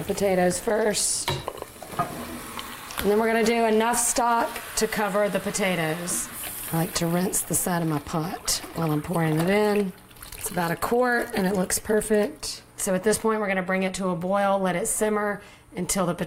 potatoes first. And then we're gonna do enough stock to cover the potatoes. I like to rinse the side of my pot while I'm pouring it in. It's about a quart and it looks perfect. So at this point, we're gonna bring it to a boil, let it simmer until the